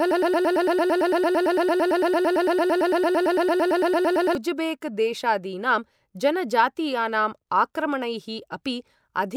Uzbek देशादीनां जनजातीयानाम् आक्रमणैः अपि